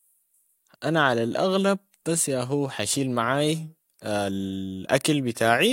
أنا على الأغلب بس ياهو حشيل معاي ال- أكل بتاعي